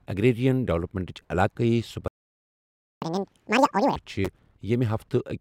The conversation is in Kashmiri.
ایگریرین ڈویلپمنٹٕچ علاقٲئی سپرنٹنڈنٹ، ماریا اولیویرا چھِ یمِہ ہفتہٕ